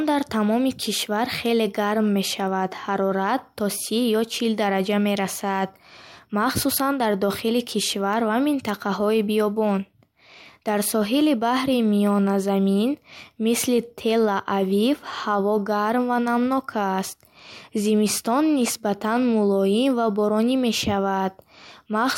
дар тамоми кишвар хеле гарм мешавад, ҳарорат то сӣ ё чил дараҷа мерасад, махсусан дар дохили кишвар ва минтақаҳои биёбон. Дар соҳили баҳри Миёназамин, мисли Тела-Авив, ҳаво гарм ва намнок аст. Зимистон нисбатан мулоим ва боронӣ мешавад,